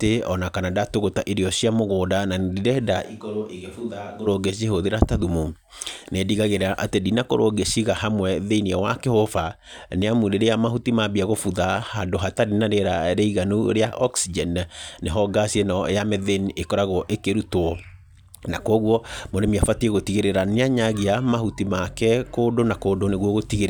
mĩtĩ, ona kana ndatũgũta irio cia mũgũnda na ndĩrenda ikorwo igĩbutha ngorwo ngĩcihũthĩra ta thumu, nĩ ndigagĩrĩra atĩ ndinakorwo ngĩciga hamwe thĩiniĩ wa kĩhũba, nĩ amu rĩrĩa mahuti mambia gũbutha handũ hatarĩ na rĩera rĩiganu rĩa oxygen, nĩho ngaci ĩno ya methane ĩkoragwo ĩkĩrutwo. Na kũguo, mũrĩmi abatiĩ gũtigĩrĩra, nĩ anyagia mahuti make kũndũ na kũndũ nĩguo gũtigĩrĩra,